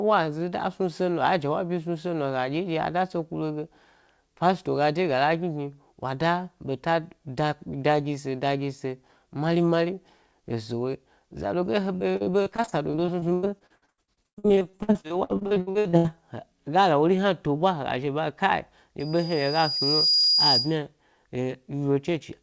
a-wazi da smise nu a jawabi snu se mi hega ɗye ada se ku lo ge pastor ga de ga la gni gni wa da ɓeta da da gi se ida gise mari mari gisewo zade ge ha ɓe yi ɓekasa dodo yi snu snu ɓe nɗye pastor wa ɓege da gala wori hna to ɓwa hega zhi he ba gna kai, ɗye ɓe hni hega snulo a ɓmya m eh yi lo chochi